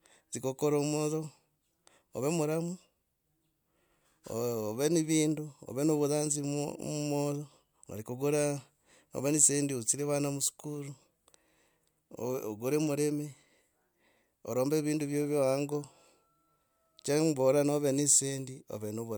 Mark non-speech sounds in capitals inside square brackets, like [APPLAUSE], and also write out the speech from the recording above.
dzikukora omundu ov [HESITATION] muramu. ov [HESITATION] ni vindu. ov [HESITATION] novuranzi mu mumwoyo olikugura. ov [HESITATION] ne dzisendi odzine vana muskulu. oo. okure mulimi. orombo vindo vyovyo hango. chemboraa ov [HESITATION] ne dzisendi ov [HESITATION] novuramu.